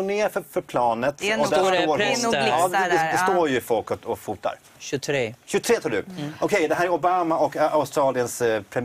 ner för, för planet. Det och står det, press där. Ja, det, det, det står ju folk och, och, fotar. 23. 23 tror du? Mm. Okej, okay, det här är Obama och eh, Australiens eh,